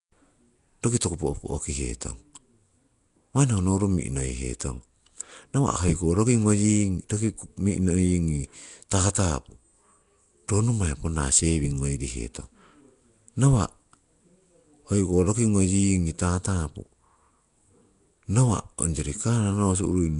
Roki toku po'po'kiheton, manni ho nouru mi'noiheton, nawa' hoiko roki ngoyingi, mi'noyingi tatapu ro nommai ponna seiwing ngoirihetong. Nawa' hoiko roki ngoyingi tatapu, nawa' ongyori kara norusu urii